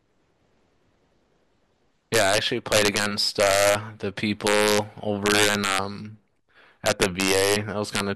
yeah, I actually played against uh the people over in um at the VA. That was kind of